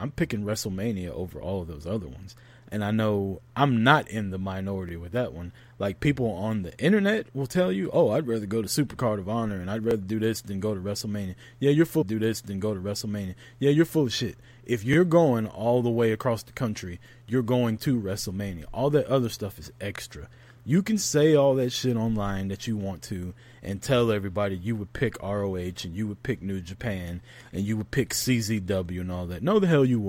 I'm picking WrestleMania over all of those other ones and I know I'm not in the minority with that one. Like people on the internet will tell you, "Oh, I'd rather go to Supercard of Honor and I'd rather do this than go to WrestleMania." Yeah, you're full of shit. If you're going all the way across the country, you're going to WrestleMania. All that other stuff is extra. You can say all that shit online that you want to and tell everybody you would pick ROH and you would pick New Japan and you would pick CZW and all that. No, the hell you